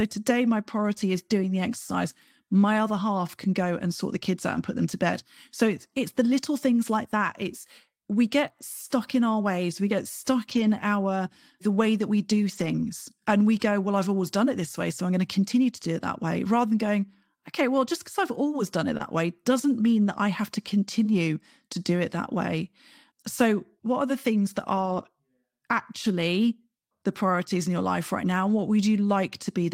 today my priority is doing the exercise my other half can go and sort the kids out and put them to bed. So it's it's the little things like that. It's we get stuck in our ways we get stuck in our the way that we do things and we go well i've always done it this way so i'm going to continue to do it that way rather than going okay well just because i've always done it that way doesn't mean that i have to continue to do it that way so what are the things that are actually the priorities in your life right now? And what would you like to be the